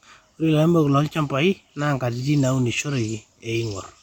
ore ilairemok loo ilchambai naa inkatitin naaunishoreki iing'or